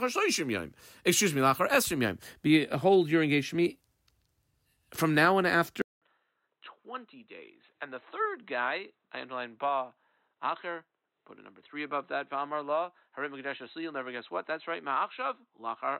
me, Lachar Esrim you're engaged to me from now and after 20 days. And the third guy, I underline Ba Acher, put a number three above that, Va'amar La, Harim Magdash you'll never guess what. That's right, Ma'achshav, Lachar